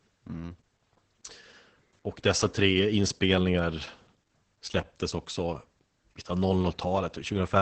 Mm. Och dessa tre inspelningar släpptes också 00-talet, 2005